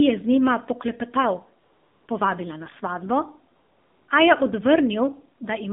je z njima poklepetal, povabila na svatbo, a je odvrnil, da